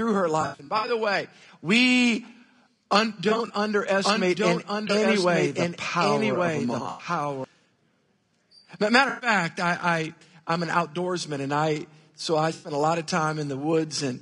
through her life. And by the way, we un- don't underestimate in any way the power of a mom. Matter fact, I, I, am an outdoorsman, and I so I a lot of time in the woods. And,